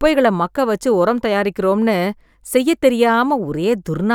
குப்பைகள மக்கவச்சு உரம் தயாரிக்கிறோம்னு, செய்யத்தெரியாம ஒரே